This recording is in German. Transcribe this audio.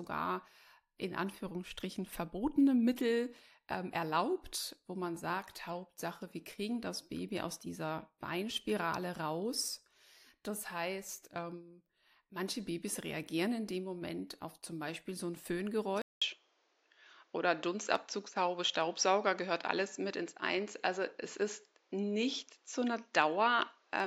sogar in Anführungsstrichen verbotene Mittel ähm, erlaubt, wo man sagt, Hauptsache, wir kriegen das Baby aus dieser Beinspirale raus. Das heißt, ähm, Manche Babys reagieren in dem Moment auf zum Beispiel so ein Föhngeräusch oder Dunstabzugshaube, Staubsauger gehört alles mit ins Eins. Also es ist nicht zu einer Daueranwendung